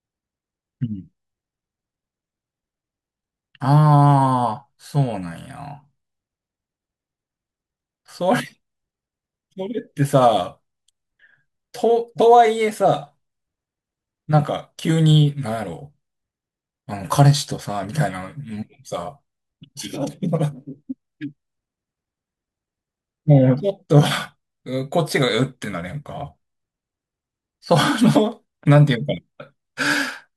うん。ああ、そうなんや。それ、それってさ、と、とはいえさ、なんか、急に、なんやろう、あの、彼氏とさ、みたいな、うんさ、もうちょっと、うこっちがうってなれんか。その、なんていうか、